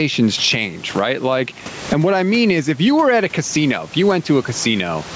change, right? Like, and what I mean is if you were at a casino, if you went to a casino